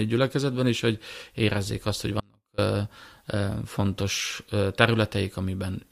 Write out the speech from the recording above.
gyülekezetben is, hogy érezzék azt, hogy fontos területeik, amiben